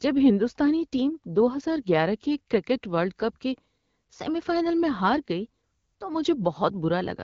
جب ہندوستانی ٹیم دو ہزار گیارہ کے کرکٹ ورلڈ کپ کے سیمی فائنل میں ہار گئی تو مجھے بہت برا لگا تھا۔